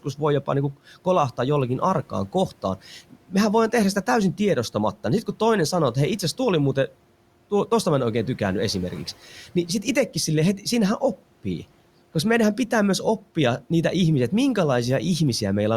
voi jopa niin kolahtaa jollekin arkaan kohtaan. Mehän voin tehdä sitä täysin tiedostamatta. Niin sitten kun toinen sanoo, että hei itse asiassa tuo oli muuten, tuosta mä en oikein tykännyt esimerkiksi, niin sitten itsekin sille heti, siinähän oppii. Koska meidän pitää myös oppia niitä ihmisiä, että minkälaisia ihmisiä meillä